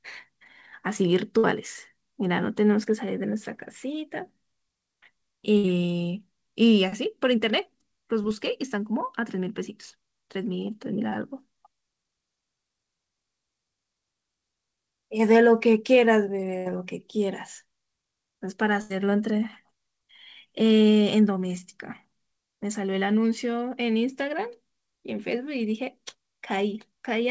así virtuales? Mira, no tenemos que salir de nuestra casita eh, y así por internet. Los busqué y están como a tres mil pesitos. Tres mil, tres mil algo. Eh, de lo que quieras, bebé, de lo que quieras. Es para hacerlo entre eh, en doméstica. Me salió el anuncio en Instagram y en Facebook y dije, caí, caí